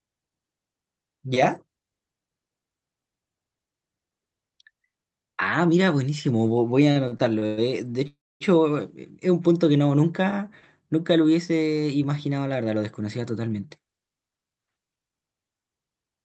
¿Ya? Ah, mira, buenísimo, vo- voy a anotarlo, eh. De hecho, eh, eh, es un punto que no, nunca, nunca lo hubiese imaginado, la verdad, lo desconocía totalmente.